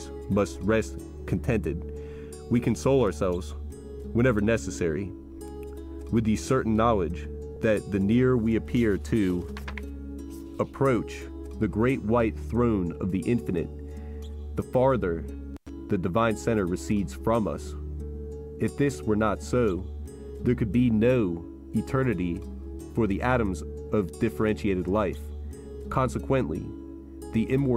must rest contented. We console ourselves whenever necessary, with the certain knowledge that the nearer we appear to approach the great white throne of the infinite, the farther the divine center recedes from us. If this were not so, there could be no eternity for the atoms of differentiated life. Consequently, the